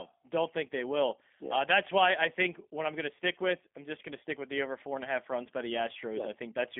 don't think they will. Yeah. Uh, that's why I think what I'm going to stick with, I'm just going to stick with the over four and a half runs by the Astros. Yes. I think that's